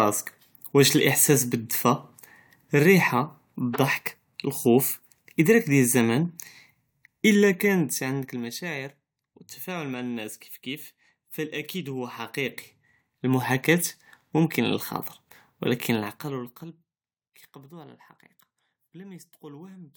ראסכ واش אלהסאס בדפא אלריחה אדח'כ אלכופ אידראק דיאל הזמן, אלא קנת ענדכ אלמשאעיר ואלתפעל מע אלנאס כיף כיף פאלאכיד הוא ח'קיקי אלמחאקה מומכנ ללכטר ולקין אלעקל ואללבב קיקבדו על אלח'קיקה בלא מא יסדקוו אלוואהם